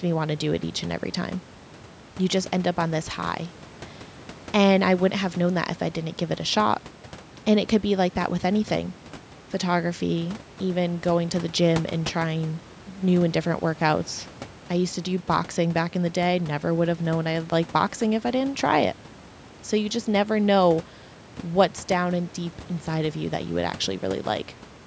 me want to do it each and every time. You just end up on this high and I wouldn't have known that if I didn't give it a shot. And it could be like that with anything photography, even going to the gym and trying new and different workouts. I used to do boxing back in the day, never would have known I liked boxing if I didn't try it. So you just never know what's down and deep inside of you that you would actually really like.